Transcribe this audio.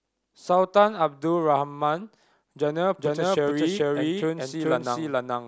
Sultan Abdul Rahman Janil Puthucheary and Tun Sri Lanang